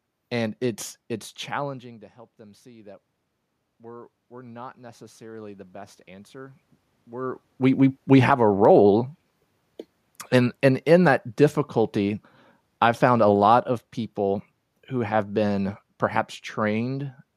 And it's it's challenging to help them see that we're we're not necessarily the best answer. We're we we we have a role. And and in that difficulty, I found a lot of people who have been perhaps trained